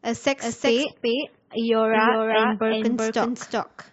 Acexspade Iora and Birkenstock